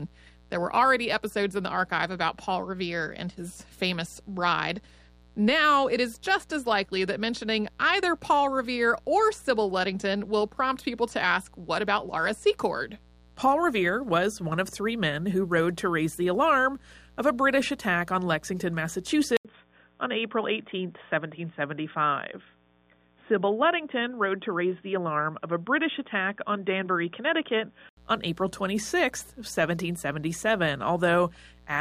There were already episodes in the archive about Paul Revere and his famous ride. Now, it is just as likely that mentioning either Paul Revere or Sybil Ludington will prompt people to ask, what about Laura Secord? Paul Revere was one of three men who rode to raise the alarm of a British attack on Lexington, Massachusetts on April 18, 1775. Sybil Ludington rode to raise the alarm of a British attack on Danbury, Connecticut on April 26, 1777, although,